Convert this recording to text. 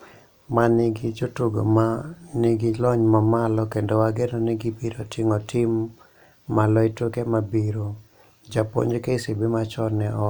ma nigi jotugo ma nigi lony mamalo kendo wageno ni gibiro ting'o tim malo e tuke mabiro," japuonj KCB machon ne